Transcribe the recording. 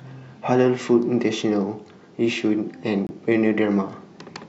Halal Foods International Yishion and Bioderma